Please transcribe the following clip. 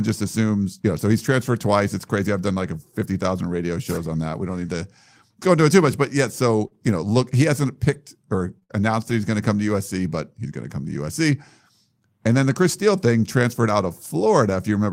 just assumes, you know, so he's transferred twice. It's crazy. I've done like a 50,000 radio shows on that. We don't need to go into it too much, but yet, so, you know, look, he hasn't picked or announced that he's going to come to USC, but he's going to come to USC. And then the Chris Steele thing transferred out of Florida. If you remember,